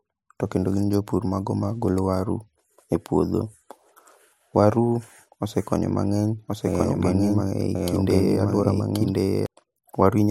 to kendo gin jopur mago ma golo waru e puodho. Waru osekonyo mang'eny e ogendni mang' e kind alwora mang'eny, waru inya